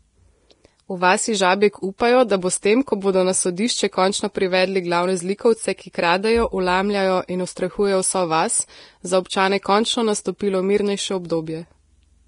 V vasi Žabjek upajo, da bo s tem, ko bodo na sodišče končno privedli glavne zlikovce, ki kradejo, vlamljajo in ustrahujejo vso vas, za občane končno nastopilo mirnejše obdobje.